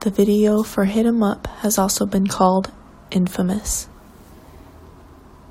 the video for "Hit 'Em Up" has also been called "infamous".